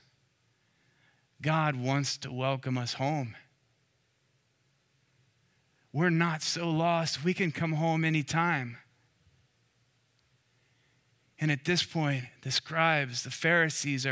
God wants to welcome us home. We're not so lost, we can come home anytime. And at this point, the scribes, the Pharisees are